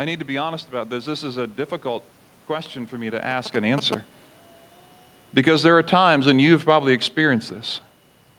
I need to be honest about this. This is a difficult question for me to ask and answer. Because there are times, and you've probably experienced this,